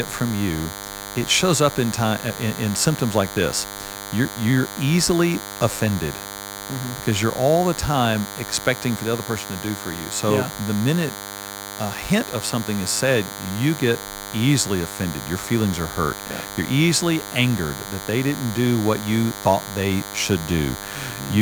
from you, it shows up in time in, in symptoms like this. You're you're easily offended. Mm-hmm. Because you're all the time expecting for the other person to do for you. So yeah. the minute a hint of something is said, you get easily offended. Your feelings are hurt. Yeah. You're easily angered that they didn't do what you thought they should do. Mm-hmm. You